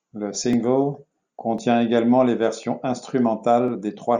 Le single contient également les versions instrumentales des trois